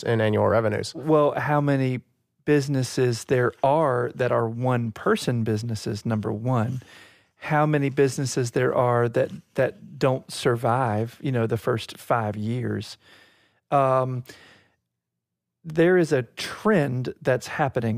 in annual revenues. Well, how many businesses there are that are one person businesses, number one. How many businesses there are that, that don't survive, you know, the first five years. Um, there is a trend that's happening